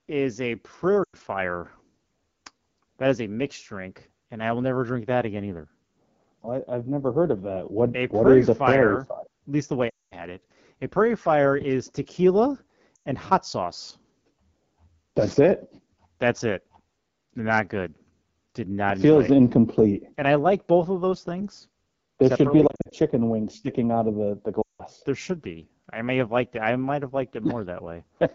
is a prairie fire. That is a mixed drink, and I will never drink that again either. Well, I, have never heard of that. What, a what is a prairie fire, fire? At least the way it. A prairie fire is tequila and hot sauce. That's it. That's it. Not good. Did not. It feels it. incomplete. And I like both of those things, there should be like a chicken wing sticking out of the, the glass. There should be. I may have liked it. I might have liked it more that way.